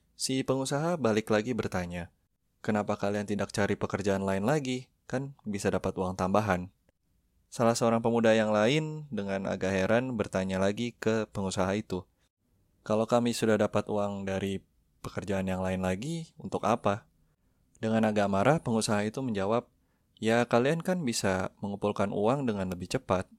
Si pengusaha balik lagi bertanya, kenapa kalian tidak cari pekerjaan lain lagi? Kan bisa dapat uang tambahan. Salah seorang pemuda yang lain dengan agak heran bertanya lagi ke pengusaha itu, kalau kami sudah dapat uang dari pekerjaan yang lain lagi, untuk apa? Dengan agak marah, pengusaha itu menjawab, Ya, kalian kan bisa mengumpulkan uang dengan lebih cepat.